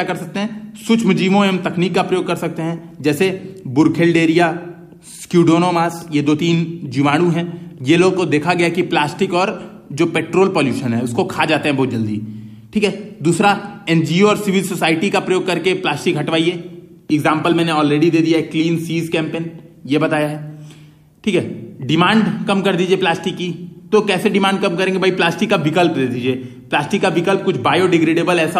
कर सकते हैं सूक्ष्म जीवों एवं तकनीक का प्रयोग कर सकते हैं जैसे बुरखेल डेरिया स्क्यूडोनोमास ये दो तीन जीवाणु हैं ये लोग को देखा गया कि प्लास्टिक और जो पेट्रोल पॉल्यूशन है उसको खा जाते हैं बहुत जल्दी ठीक है दूसरा एनजीओ और सिविल सोसाइटी का प्रयोग करके प्लास्टिक हटवाइए एग्जाम्पल मैंने ऑलरेडी दे दिया है क्लीन सीज कैंपेन ये बताया है ठीक है डिमांड कम कर दीजिए प्लास्टिक की तो कैसे डिमांड कम करेंगे भाई प्लास्टिक का विकल्प दे दीजिए प्लास्टिक का विकल्प कुछ बायोडिग्रेडेबल ऐसा